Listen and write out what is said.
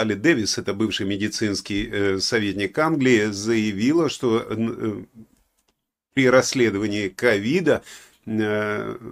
Дэвис, это бывший медицинский э, советник Англии, заявила, что э, при расследовании ковида э,